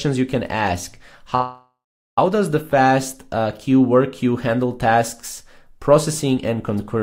you can ask. How does the fast uh, queue work queue handle tasks, processing and